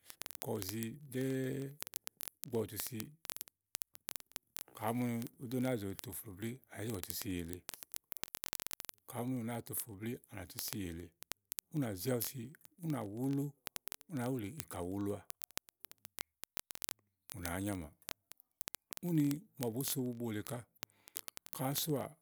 àá mu ni ùù ɖo nàá toflù ànà zì tu si ìyì éle ùna wulu ùni màa bòó so bu bo lèe kà. Kàɖi òó soà